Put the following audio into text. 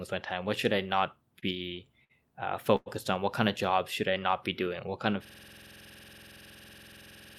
with my time. What should I not be uh, focused on? What kind of jobs should I not be doing? What kind of full